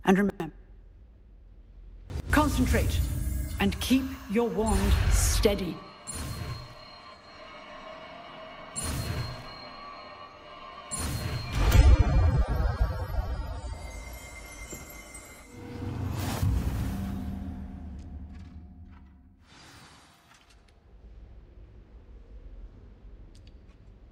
And remember, concentrate and keep your wand steady.